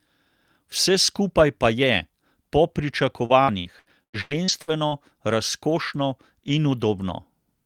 Vse skupaj pa je, po pričakovanjih, ženstveno, razkošno in udobno.